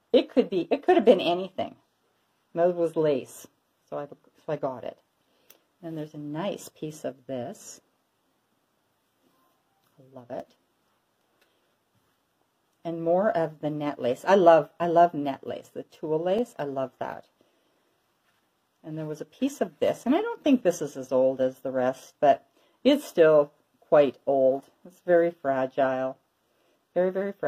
it could be, it could have been anything. That was lace. So I, so I got it. And there's a nice piece of this. I love it. And more of the net lace. I love, I love net lace. The tulle lace, I love that. And there was a piece of this, and I don't think this is as old as the rest, but it's still quite old. It's very fragile. Very, very